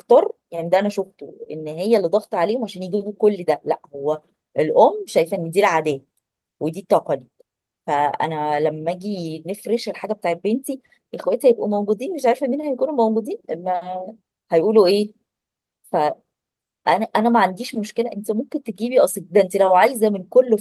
اكتر يعني ده انا شفته ان هي اللي ضغط عليهم عشان يجيبوا كل ده لا هو الام شايفه ان دي العادات ودي التقاليد فانا لما اجي نفرش الحاجه بتاعت بنتي اخواتي هيبقوا موجودين مش عارفه مين هيكونوا موجودين ما هيقولوا ايه فانا انا ما عنديش مشكله انت ممكن تجيبي اصل ده انت لو عايزه من كل